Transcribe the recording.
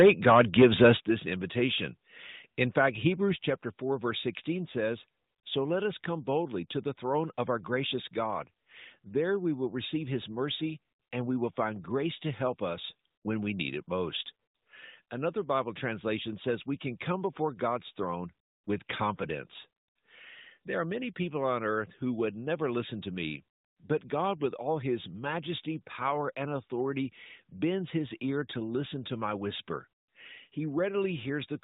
great God gives us this invitation. In fact, Hebrews chapter 4 verse 16 says, "So let us come boldly to the throne of our gracious God. There we will receive his mercy and we will find grace to help us when we need it most." Another Bible translation says we can come before God's throne with confidence. There are many people on earth who would never listen to me but God, with all his majesty, power, and authority, bends his ear to listen to my whisper. He readily hears the